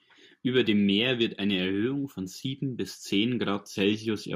Über dem Meer wird eine Erhöhung von sieben bis zehn Grad Celsius